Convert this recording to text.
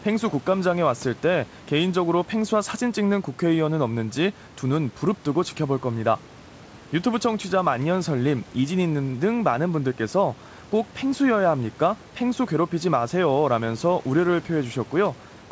펭수 국감장에 왔을 때 개인적으로 펭수와 사진 찍는 국회의원은 없는지 두 눈 부릅뜨고 지켜볼 겁니다. 유튜브 청취자 만년설림, 이진있는등 많은 분들께서 꼭 펭수여야 합니까? 펭수 괴롭히지 마세요. 라면서 우려를 표해 주셨고요.